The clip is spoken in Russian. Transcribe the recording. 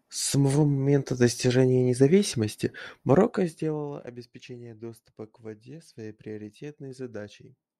С самого момента достижения независимости Марокко сделало обеспечение доступа к воде своей приоритетной задачей.